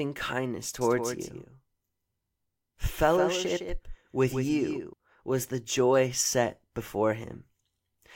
kindness towards you. Fellowship with you was the joy set before him.